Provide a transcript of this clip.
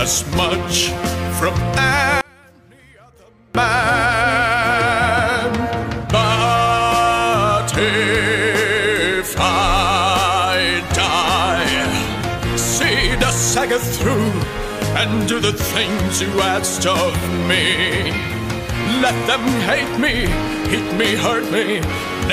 as much from any other man. But if I die, see the saga through and do the things you asked of me. Let them hate me, hit me, hurt me,